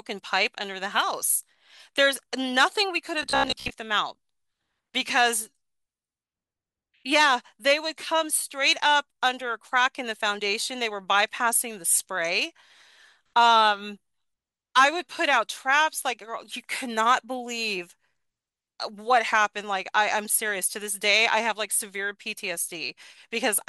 pipe under the house. There's nothing we could have done to keep them out. Because yeah, they would come straight up under a crack in the foundation. They were bypassing the spray. Um, I would put out traps like girl, you cannot believe uh, what happened. Like I, I'm serious. To this day, I have like severe PTSD because